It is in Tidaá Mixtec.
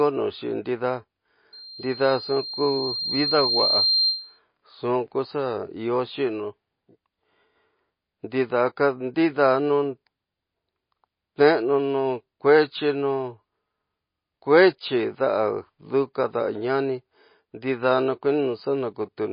ñxim ñdañu, ñndida ñxu ñkida ñwa ñxu ko nxiñi nxu ñxiñu ñdanyi ññesu, ñkueñinu, ñkueñi ñda ñuni kada ñani ndidanu kuininu xa kutunu